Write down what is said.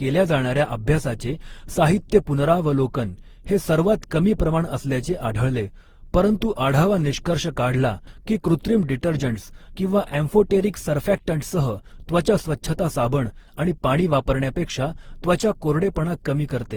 केल्या जाणाऱ्या अभ्यासाचे साहित्य पुनरावलोकन हे सर्वात कमी प्रमाण असल्याचे आढळले परंतु आढावा निष्कर्ष काढला की कृत्रिम डिटर्जंट्स किंवा अँफोटेरिक सर्फॅक्टंट्ससह त्वचा स्वच्छता साबण आणि पाणी वापरण्यापेक्षा त्वचा कोरडेपणा कमी करते.